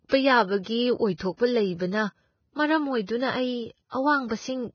ꯌꯥꯕꯒꯤ ꯑꯣꯏꯊꯣꯛꯄ ꯂꯩꯕꯅ ꯃꯔꯝ ꯑꯣꯏꯗꯨꯅ ꯑꯩ ꯑꯋꯥꯡꯕꯁꯤꯡ